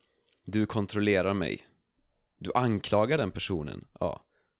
du kontrollerar mig. Du anklagar den personen, ja, ah,